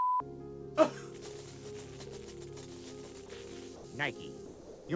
Nike. You